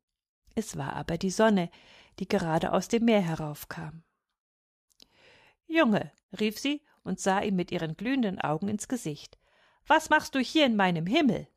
Es war aber die Sonne, die gerade aus dem Meer heraufkam. Junge, rief sie und sah ihm mit ihren glühenden Augen ins Gesicht. Was machst du hier in meinem Himmel?